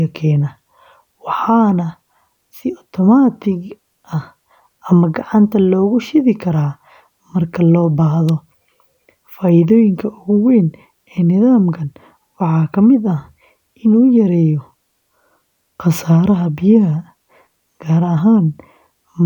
keena, waxaana si otomaatig ah ama gacanta loogu shidi karaa marka loo baahdo. Faa’iidooyinka ugu weyn ee nidaamkan waxaa ka mid ah in uu yareeyo khasaaraha biyaha, gaar ahaan